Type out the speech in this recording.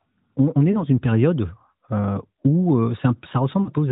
on, est une période où euh, ça, ressemble peu aux années